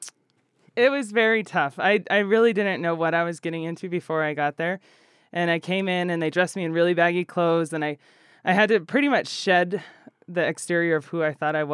It was very tough. I, I really didn't know what I was getting into before I got there. And I came in and they dressed me in really baggy clothes, and I, I had to pretty much shed the exterior of who I thought I